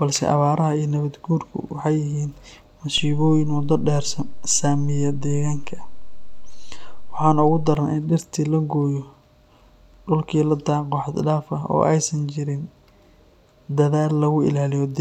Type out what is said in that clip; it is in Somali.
balse abaaraha iyo nabaad guurku waxay yihiin masiibooyin muddo dheer saameeya deegaanka. Waxaana ugu daran in dhirtii la gooyo, dhulkii la daaqo xad dhaaf ah, oo aysan jirin dadaal lagu ilaalinayo